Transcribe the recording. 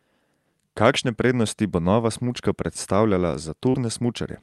Kakšne prednosti bo nova smučka predstavljala za turne smučarje?